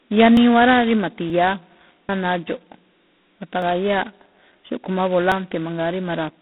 Yaniwan rá, rí ma̱thi̱ya̱á ná nadxo̱ꞌ ma̱ta̱ga̱yáaꞌ, xúꞌkho̱ má volante mangaa rí ma̱ra̱tuun